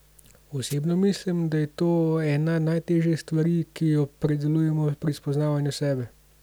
Osebno mislim, da je to ena najtežjih stvari, ki jo predelujemo pri spoznavanju sebe.